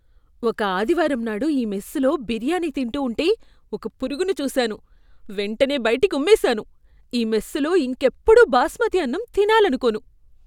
ఒక ఆదివారంనాడు ఈ మెస్సులో బిర్యానీ తింటూ ఉంటే ఒక పురుగును చూశాను, వెంటనే బయటికి ఉమ్మేశాను. ఈ మెస్సులో ఇంకెప్పుడూ బాస్మతి అన్నం తినాలనుకోను.